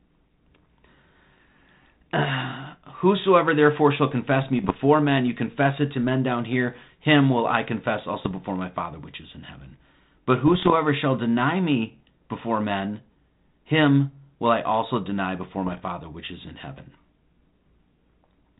Uh, Whosoever therefore shall confess me before men, you confess it to men down here, him will I confess also before my Father which is in heaven. But whosoever shall deny me before men, him will I also deny before my Father which is in heaven.